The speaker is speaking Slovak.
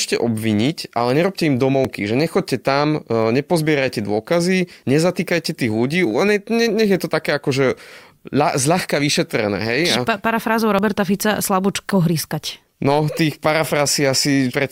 obviniť, ale nerobte im domovky, že nechoďte tam, e, nepozbierajte dôkazy, nezatýkajte tých ľudí, len nech je to také ako, že zľahka vyšetrené. Hej? Čiže pa- parafrázou Roberta Fica slabúčko hryskať. No, tých parafrasí asi